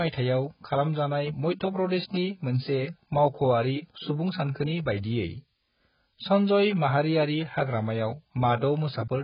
मायथायाव खालामजानाय मध्य प्रदेशनि मोनसे मावख'आरि सुबुंसानखोनि बायदियै, संजय माहारियारि हाग्रामायाव माद' मोसाफोर